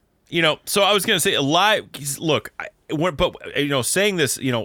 you know, so I was going to say Alive look, I, but you know, saying this, you know,